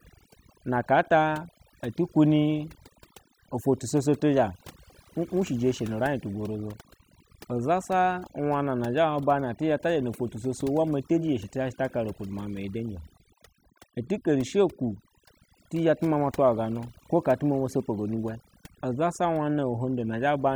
na akata eteni ofwo tusoso tizha nwushe eshenu rai tu gorozo, usasa uulana zhe wabane atizhe ta zha no ofwo tusoso matejiya shɛ tizhashe ta hare okuni mamu meye denjio eti heri shi oku ti she tu mana twa gwanu ko ha tu momo sopogo nu vwe uzha sa wana wo hondo na zhe